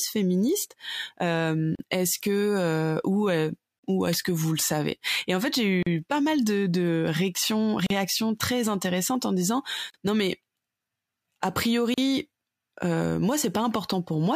féministe Est-ce que ou ou est-ce que vous le savez Et en fait, j'ai eu pas mal de, de réactions, très intéressantes en disant non mais a priori euh, moi, c'est pas important pour moi.